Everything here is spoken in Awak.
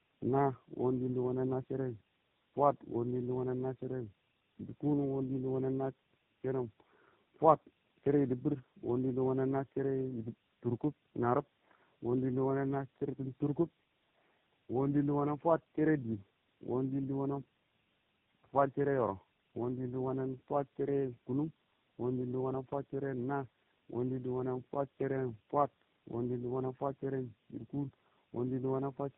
naah wɔɔm dɪɪn shɛrtʊn dɪ wamɛn naah dɪ wɔnɛn naag shɛrɛ yiɪdɪkʊn wɔɔn dɪɪn shɛrtɪn dɪ wɔnɛa naah shɪdɔ narɪb shɪdɔ tʊrkʊb, wɔɔm dɪɪn shɛrtɪn dɪ wɔnɛn fwaad wɔɔn dɪɪn dɪ wɔman fwaad shɛrtɪn dɪɪn wɔɔn dɪɪn chi wɔnɛn fwaad shɛrin yɔrɔn wɔɔn dɪɪn dɪ wɔnɛn fwaad shɛran kʊnʊng wɔɔn dɪɪn dɪ wɔnɛn fwaad shɛran naah wɔɔn dɪɪn dɪ wadnɛn fwaad shɛran fwaad wɔɔn dɪɪn dɪ wɔnɛn fwaad shɛran yidikʊm wɔɔn sɪɪn dɪ wɔnɛn fwas